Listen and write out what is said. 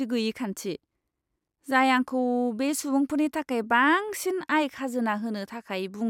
गैयै खान्थि, जाय आंखौ बै सुबुंफोरनि थाखाय बांसिन आय खाजोना होनो थाखाय बुङो,